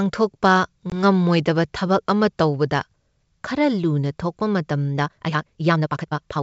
ꯄꯥꯡꯊꯣꯛꯄ ꯉꯝꯃꯣꯏꯗꯕ ꯊꯕꯛ ꯑꯃ ꯇꯧꯕꯗ ꯈꯔ ꯂꯨꯅ ꯊꯣꯛꯄ ꯃꯇꯝꯗ ꯑꯩꯍꯥꯛ ꯌꯥꯝꯅ ꯄꯥꯈꯠꯄ ꯐꯥꯎꯢ